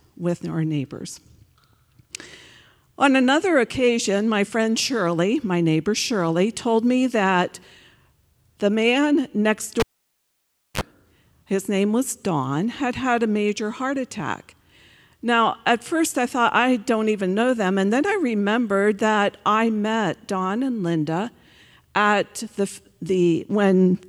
with our neighbors. On another occasion, my friend Shirley, my neighbor Shirley, told me that the man next door his name was Don, had had a major heart attack. Now, at first I thought, I don't even know them. And then I remembered that I met Don and Linda at the, the when